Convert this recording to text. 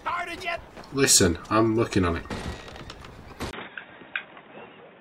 Listen, I'm looking on it.